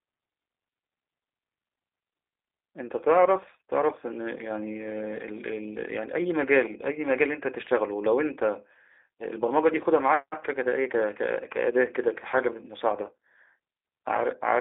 انت تعرف تعرف ان يعني آه، ال ال يعني اي مجال اي مجال انت تشتغله لو انت البرمجة دي خدها معاك كده ايه ك... ك... كأداة كده كحاجة مساعدة عار- عارف